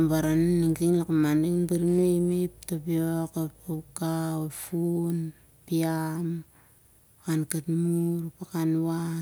baran na ting lakmanlon barim ep kaukau ep tapiok ep fun ep yam pakan katmur, pakan was